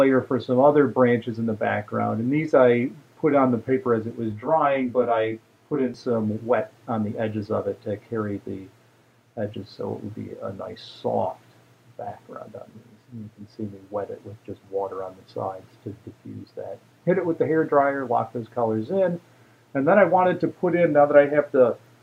layer for some other branches in the background and these I put on the paper as it was drying but I put in some wet on the edges of it to carry the edges so it would be a nice soft background on these. You can see me wet it with just water on the sides to diffuse that. Hit it with the hair dryer, lock those colors in. And then I wanted to put in, now that I have the